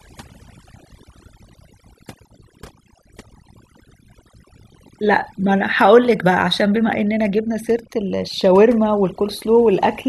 لا ما انا هقول لك بقى عشان بما اننا جبنا سيرة الشاورما والكول سلو والاكل